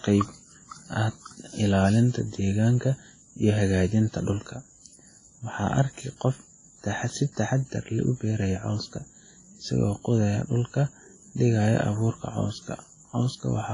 qeyb ah ilaalinta deeganka iyo hagaajinta dulka, waxaa arki qof si taxadar leh ubeerayo cooska asago qodaayo dulka, digaayo abuurka cooska, cooska waxaa